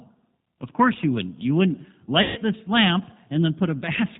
Of course you wouldn't. You wouldn't light this lamp and then put a basket